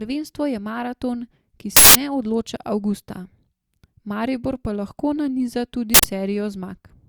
Prvenstvo je maraton, ki se ne odloča avgusta, Maribor pa lahko naniza tudi serijo zmag.